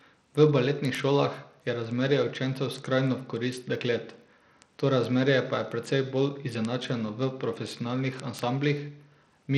V baletnih šolah je razmerje učencev skrajno v korist deklet, to razmerje pa je precej bolj izenačeno v profesionalnih ansamblih: 'Mi